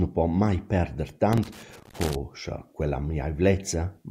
nu po mai perder tant co scha quell’amiaivlezza